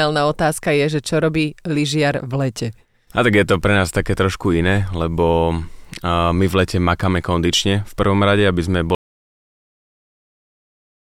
otázka je, že čo robí lyžiar v lete? A tak je to pre nás také trošku iné, lebo my v lete makáme kondične v prvom rade, aby sme boli